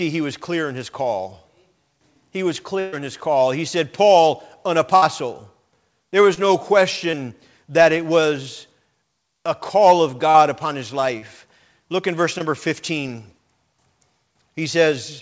he was clear in his call. He was clear in his call. He said, Paul, an apostle. There was no question that it was a call of God upon his life. Look in verse number 15. He says,